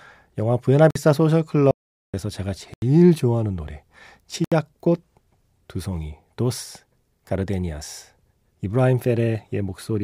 영화 부에나비사 소셜클럽에서 제가 제일 좋아하는 노래 시작꽃 두송이 도스 가르데니아스 이브라임 페레의 목소리로